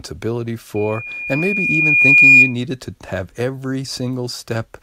responsibility for, and maybe even thinking you needed to have every single step